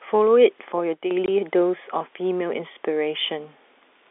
follow IT for your daily dose of female inspiration